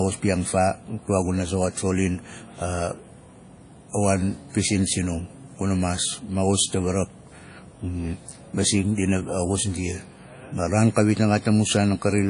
maxus piyaang faa. Tuwaa guna zoxot fauling a waan pisin sinum. Guna maas maxus tawarak masing dina maas xus ndia a raan kawit na gaat a mun saan a kari